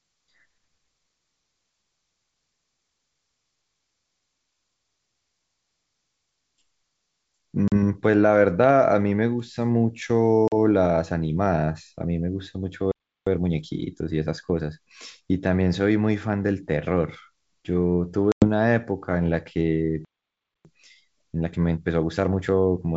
Mm, Pues la verdad, a mí me gustan mucho las animadas, a mí me gusta mucho ver muñequitos y esas cosas. Y también soy muy fan del terror. Yo tuve una época en la que, en la que me empezó a gustar mucho como